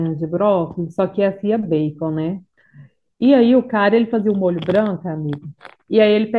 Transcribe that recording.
de brócolis, só que essa ia bacon, né? E aí, o cara, ele fazia o molho branco, amigo. E aí, ele